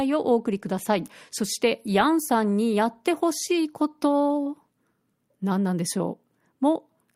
題をお送りくださいそしてヤンさんにやってほしいこと何なんでしょうも